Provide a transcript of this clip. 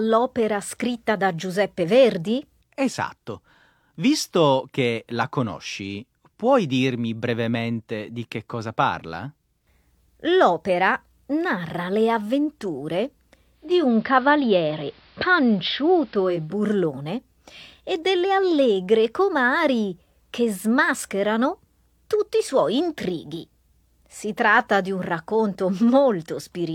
all'opera scritta da Giuseppe Verdi? Esatto. Visto che la conosci, puoi dirmi brevemente di che cosa parla? L'opera narra le avventure di un cavaliere panciuto e burlone e delle allegre comari che smascherano tutti i suoi intrighi. Si tratta di un racconto molto